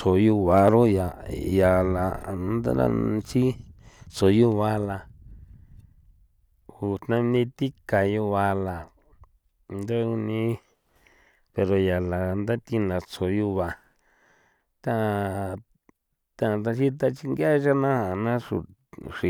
yu ba ro ya ya la ndara tsji tsjo yu ba la o jna ni thi ka yu ba la pero ya la ntha thi la tsjo yu ba ta ta ndayi tatsige'e yana a na xru xri